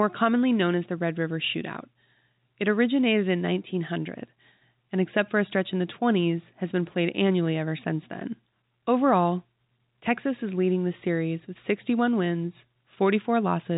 commonly known as the Red River Shootout. It originated in 1900, and except for a stretch in the 20s, has been played annually ever since then. Overall, Texas is leading the series with 61 wins, 44 losses,